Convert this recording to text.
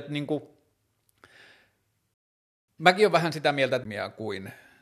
et niinku, mäkin olen vähän sitä mieltä, että ongelmia kuin